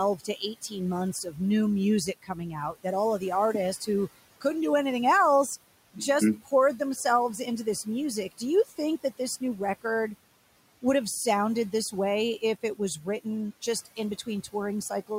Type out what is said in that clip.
to 18 months of new music coming out that all of the artists who couldn't do anything else just mm-hmm. poured themselves into this music. Do you think that this new record would have sounded this way if it was written just in between touring cycles